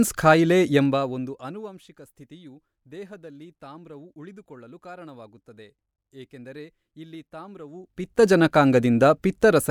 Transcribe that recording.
ಕಾಯಿಲೆ ಎಂಬ‌ ಒಂದು ಆನುವಂಶಿಕ ಸ್ಥಿತಿಯು ದೇಹದಲ್ಲಿ ತಾಮ್ರವು ಉಳಿದುಕೊಳ್ಳಲು ಕಾರಣವಾಗುತ್ತದೆ, ಏಕೆಂದರೆ ಇಲ್ಲಿ ತಾಮ್ರವು ಪಿತ್ತಜನಕಾಂಗದಿಂದ ಪಿತ್ತರಸಕ್ಕೆ